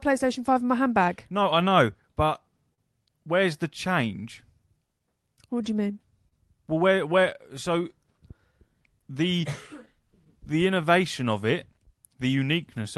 PlayStation 5 in my handbag. No, I know, but where's the change? What do you mean? Well, where where so the the innovation of it, the uniqueness